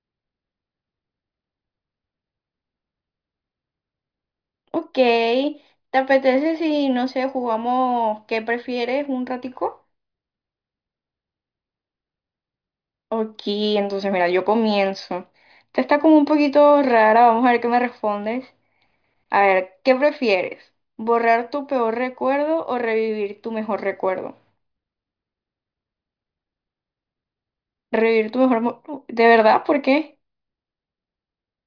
Ok, ¿te apetece si, no sé, jugamos qué prefieres un ratico? Ok, entonces mira, yo comienzo. Esta está como un poquito rara, vamos a ver qué me respondes. A ver, ¿qué prefieres? ¿Borrar tu peor recuerdo o revivir tu mejor recuerdo? Revivir tu mejor... mo- ¿De verdad? ¿Por qué?